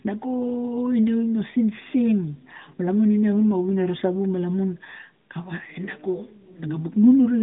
nago in oin moxa siniseng malamun ine oin moxo winiro sabu e nago na buk minu rixe